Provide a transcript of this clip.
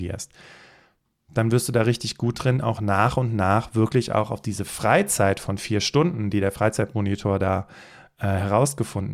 dann wirst du da richtig gut drin, auch nach und nach wirklich auch auf diese Freizeit von vier Stunden, die der Freizeitmonitor da äh, herausgefunden